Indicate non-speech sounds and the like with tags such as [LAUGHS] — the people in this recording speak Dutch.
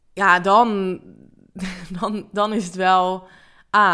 ja, dan, [LAUGHS] dan, dan is het wel aan,